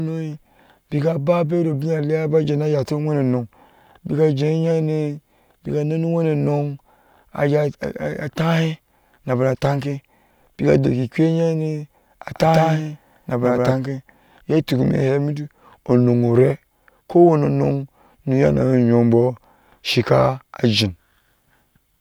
wenenon bika hjei yihane bika neni wenenon aja aaa tahe nabana tanke bika dokki apwinye hane atahe nabane tanke, yotuk mehe meti onun ore ko wani onun mo yanayi oyyonbɔ shika ajin.